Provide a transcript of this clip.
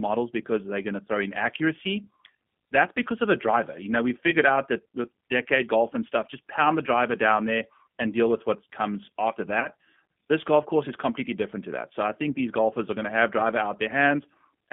models because they're going to throw in accuracy that's because of a driver. You know, we have figured out that with decade golf and stuff, just pound the driver down there and deal with what comes after that. This golf course is completely different to that. So I think these golfers are going to have driver out their hands,